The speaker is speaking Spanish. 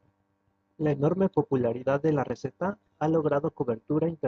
La enorme popularidad de la receta ha logrado cobertura